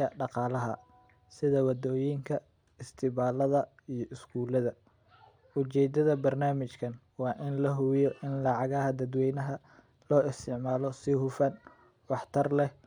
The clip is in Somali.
daqaalaha sida isbitaalada iyo iskuulada, ujeedada barnamijkan waa in la hubiyo in lacagaha dad weynaha loo isticmaalo si hufan wax tar leh